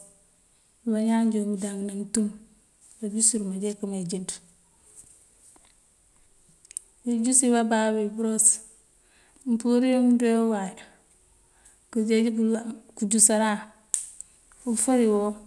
Imbañaan jee búundáŋëná mëëntum, këënjús irúmaj ekëëmee injënţ. Ejúsi bababú iyi bëros, mëmpurir mëënde uwáay këënjeej bël këënjúsëraŋ. Ufëri woo,